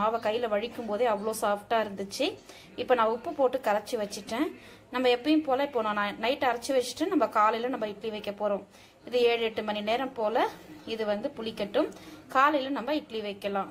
மாவை கையில் வழிக்கும் போதே அவ்வளோ சாஃப்டாக இருந்துச்சு இப்போ நான் உப்பு போட்டு கரைச்சி வச்சுட்டேன் நம்ம எப்பயும் போல் இப்போ நான் நைட் அரைச்சி வச்சுட்டு நம்ம காலையில் நம்ம இட்லி வைக்க போகிறோம் இது ஏழு எட்டு மணி நேரம் போல் இது வந்து புளிக்கட்டும் காலையில் நம்ம இட்லி வைக்கலாம்